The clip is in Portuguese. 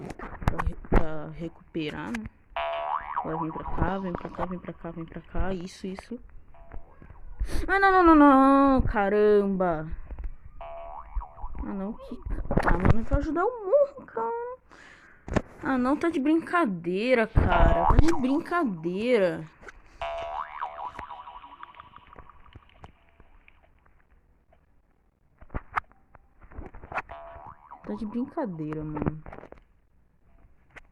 para recuperar, né? Vai pra cá, vem pra cá, vem pra cá, vem pra cá, isso, isso. Ah, não, não, não, não, caramba. Ah, não, que... Ah, mano, pra ajudar o morro, cara. Ah, não, tá de brincadeira, cara. Tá de brincadeira. Tá de brincadeira, mano.